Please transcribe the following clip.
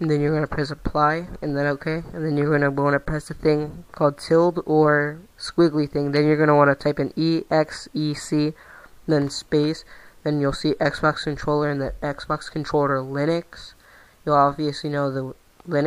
and then you're going to press apply and then okay and then you're going to want to press the thing called tilde or squiggly thing then you're going to want to type in EXEC then space then you'll see Xbox controller and the Xbox controller Linux you'll obviously know the Linux